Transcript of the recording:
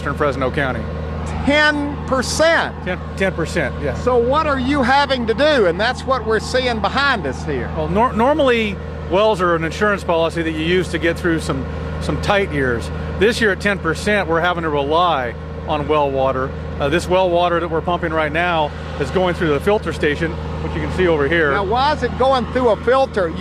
Fresno County. 10%? 10, percent yeah. So what are you having to do? And that's what we're seeing behind us here. Well, nor normally wells are an insurance policy that you use to get through some, some tight years. This year at 10%, we're having to rely on well water. Uh, this well water that we're pumping right now is going through the filter station, which you can see over here. Now, why is it going through a filter?